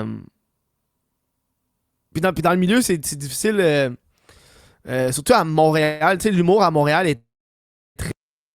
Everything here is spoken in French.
puis, dans, dans, le milieu, c'est difficile. Euh, euh, surtout à Montréal, tu sais, l'humour à Montréal est très